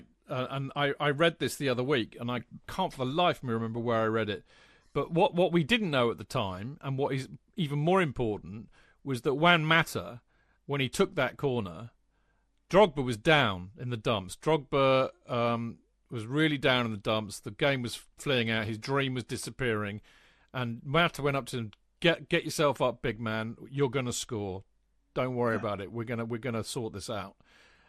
uh, and I, I read this the other week, and I can't for the life of me remember where I read it. But what, what we didn't know at the time, and what is even more important, was that Juan Mata, when he took that corner, Drogba was down in the dumps. Drogba um, was really down in the dumps. The game was fleeing out. His dream was disappearing. And Mata went up to him, get get yourself up, big man. You're gonna score. Don't worry yeah. about it. We're gonna we're gonna sort this out.